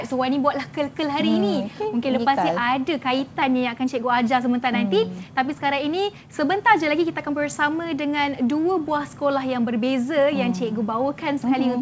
so Wani buatlah kel-kel hari hmm. ini. Okay. Mungkin Nikal. lepas ni ada kaitannya yang akan cikgu ajar sebentar hmm. nanti. Tapi sekarang ini sebentar je lagi kita akan bersama dengan dua buah sekolah yang berbeza hmm. yang cikgu bawakan sekali hmm.